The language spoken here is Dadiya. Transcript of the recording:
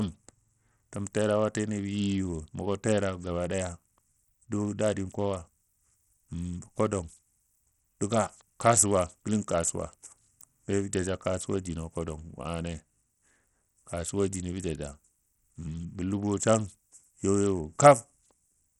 təm terawatin bə yɨyɨ wo mʊgɔ tera gaba ɗaya duk bo dadin kowa n kodom duka kasuwa, gələng kasuwa be bə jaja kasuwa jino kodam wane kasuwa jino bə jaja. Bə lubo can bə yɔyɔi wo kab